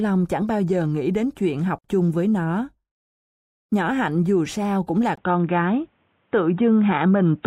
Long chẳng bao giờ nghĩ đến chuyện học chung với nó. Nhỏ hạnh dù sao cũng là con gái, tự dưng hạ mình